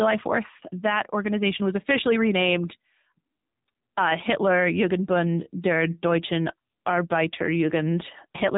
July 4th, that organization was officially renamed uh, Hitler Jugendbund der Deutschen Arbeiterjugend, Hitler